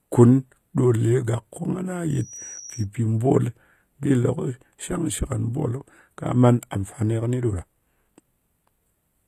Kun ɗo le gàk ko ngana yɨt pɨpi mbolɨ. Bi lè ko shangshɨk ngan mbolɨ kà man amfani kɨni ɗo ɗa.